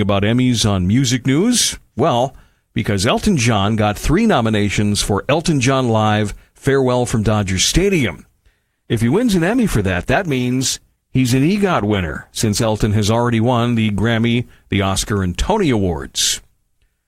about Emmys on music news? Well, because Elton John got three nominations for Elton John Live Farewell from Dodger Stadium. If he wins an Emmy for that, that means he's an EGOT winner, since Elton has already won the Grammy, the Oscar, and Tony Awards.